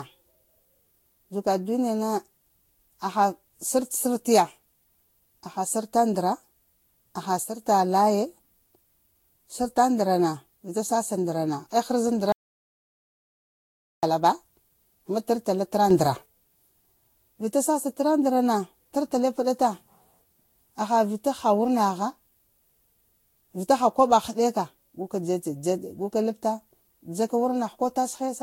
njuka duniya na ala shartti shattliya aha sharta ndara aha sharta laye sharta ndarana vita sahaha ndarana eharaza ndara talla badata ba hama tartalla tara ndara vita sasaha tara ndarana tartalle bata aha vita aha wurnaha vita aha koboha haɗeka gukajeb gukalabata jaka wurnaha koh tashe hessa